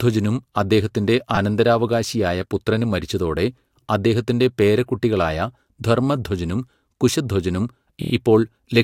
വൃഷധ്വജനും അദ്ദേഹത്തിൻ്റെ അനന്തരാവകാശിയായ പുത്രനും മരിച്ചതോടെ അദ്ദേഹത്തിൻ്റെ പേരക്കുട്ടികളായ ധർമ്മധ്വജനും കുശധ്വജനും ഇപ്പോൾ